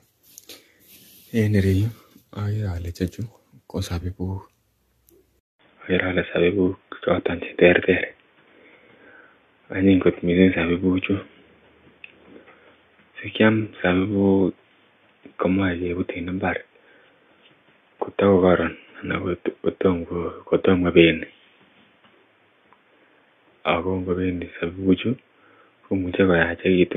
en ireyuu ogere ole ichechu ko sobibuuk, kegere sobibuuk chon cheterter onyiny kot mising sobibuuk chu, sikyaam sobibuuk komoe kebut en imbaar kotagokoron anna kotom kobeni ago ngobeni sobibuuk chu komuche koyachegitun